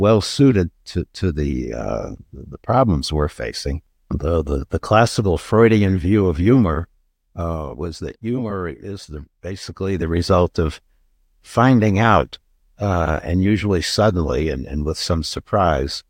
well suited to to the uh, the problems we're facing. The, the, the classical Freudian view of humor uh, was that humor is the, basically the result of finding out, uh, and usually suddenly and, and with some surprise,